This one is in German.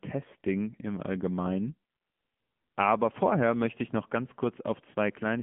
Testing im Allgemeinen. Aber vorher möchte ich noch ganz kurz auf zwei